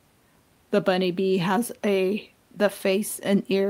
The bunny bee has a the face and ears